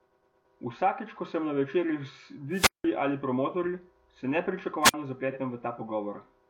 Vsakič, ko sem na večerji z didžeji ali promotorji, se nepričakovano zapletemo v ta pogovor.